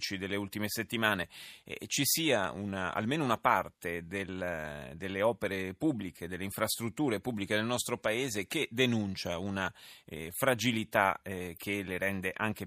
delle ultime settimane, eh, ci sia una, almeno una parte del, delle opere pubbliche, delle infrastrutture pubbliche del nostro Paese che denuncia una eh, fragilità eh, che le rende anche